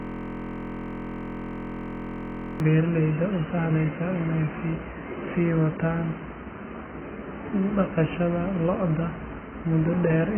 beeraleyda u sahlaysa inay sii wataan dhaqashada lo’da muddo dheer